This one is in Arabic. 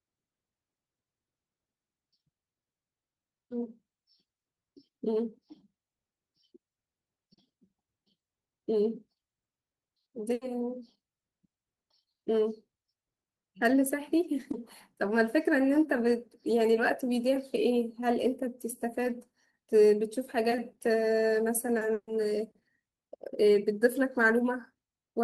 مم. مم. مم. دي مم. حل سحري طب ما الفكرة ان انت بت... يعني الوقت بيضيع في ايه هل انت بتستفاد ت- بتشوف حاجات آه، مثلا آه، بتضيف لك معلومة